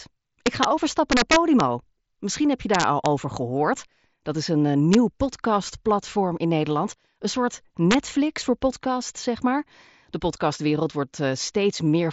Ik ga overstappen naar Podimo. Misschien heb je daar al over gehoord. Dat is een, eh, nieuw podcastplatform in Nederland. Een soort Netflix voor podcasts, zeg maar. De podcastwereld wordt eh, steeds meer